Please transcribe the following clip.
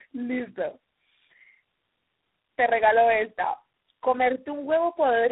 Listo. Te regalo esta. ¿Comerte un huevo podrido